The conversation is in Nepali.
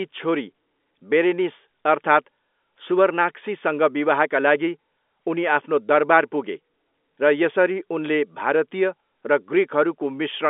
छोरी बेरेनिस अर्थात् सुवर्नाक्सीसँग विवाहका लागि उनी आफ्नो दरबार पुगे र यसरी उनले भारतीय र ग्रिकहरूको मिश्रण